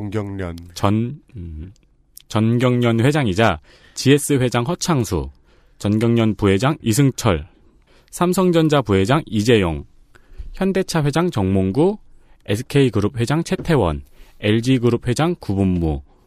정경련 전 음, 전경련 회장이자 GS 회장 허창수, 전경련 부회장 이승철, 삼성전자 부회장 이재용, 현대차 회장 정몽구, SK그룹 회장 최태원, LG그룹 회장 구본무,